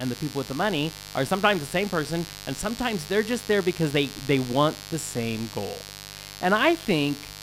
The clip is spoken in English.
and the people with the money are sometimes the same person and sometimes they're just there because they they want the same goal and i think